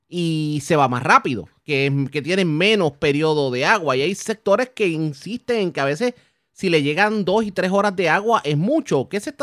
y se va más rápido, que, que tienen menos periodo de agua. Y hay sectores que insisten en que a veces si le llegan dos y tres horas de agua es mucho. ¿Qué se está